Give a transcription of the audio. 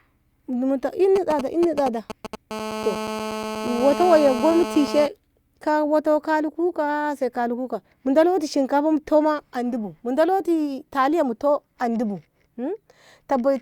munta inni tsada inni tsada toh woto woi gonmu tishe kaba kalikuka kaba kalikuka mu doloti shinkafa mu toi ma andi bu mu daloti taliya mu toi ma andi bu ta